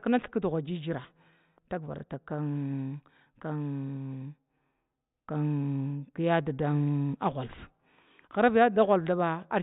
thaknathig kidga jijira tagvar tag kan kan kan girafa yadda hulf dada hulf thaba